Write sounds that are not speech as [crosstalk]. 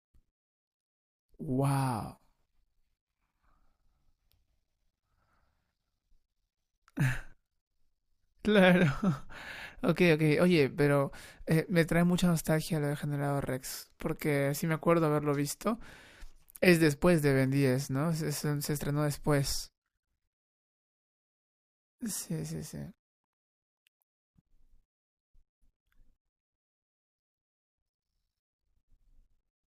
Wow. [laughs] Claro. [laughs] Ok, ok. Oye, pero eh, me trae mucha nostalgia lo de Generador Rex. Porque sí me acuerdo haberlo visto. Es después de Ben 10, ¿no? Se, se- se estrenó después. Sí, sí, sí.